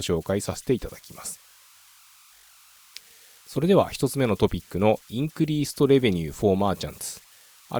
紹介させていただきます。それでは一つ目のトピックの Increased Revenue for Merchants